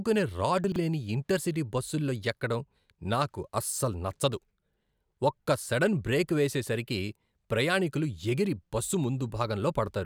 Rod లేని intercity బస్సుల్లో ఎక్కడం నాకు అస్సలు నచ్చదు. ఒక్క సడన్ బ్రేక్ వేసేసరికి ప్రయాణికులు ఎగిరి బస్సు ముందు భాగంలో పడతారు.